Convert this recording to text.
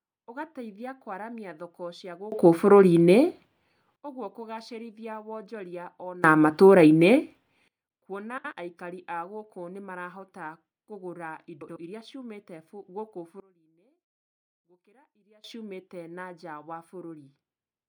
ũgateithia kũaramia thoko cia gũkũ bũrũri-inĩ, ũgwo kũgacĩrithia wonjoria o na matũra-inĩ, kũona aikari a gũkũ nĩ marahota kũgũra indo iria ciumĩte gũkũ bũrũri-inĩ, gũkĩra iria ciumĩte na nja wa bũrũri.